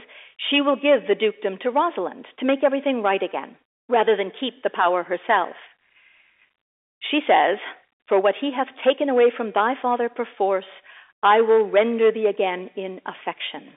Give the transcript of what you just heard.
she will give the dukedom to Rosalind to make everything right again, rather than keep the power herself. She says, For what he hath taken away from thy father perforce, I will render thee again in affection.